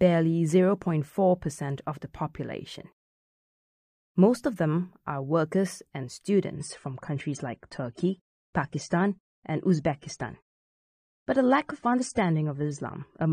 barely 0.4% of the population. Most of them are workers and students from countries like Turkey, Pakistan, and Uzbekistan but a lack of understanding of Islam